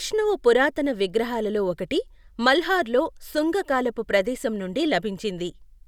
విష్ణువు పురాతన విగ్రహాలలో ఒకటి, మల్హర్లో శుంగ కాలపు ప్రదేశం నుండి లభించింది.